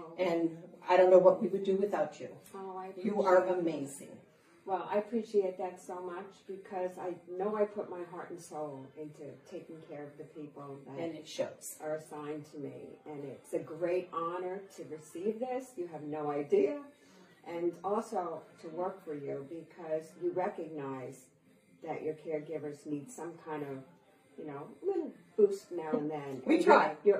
And I don't know what we would do without you. Oh, you are amazing. Well, I appreciate that so much because I know I put my heart and soul into taking care of the people that and it shows. are assigned to me. And it's a great honor to receive this. You have no idea. And also to work for you because you recognize that your caregivers need some kind of, you know, little boost now and then. we and try. You're,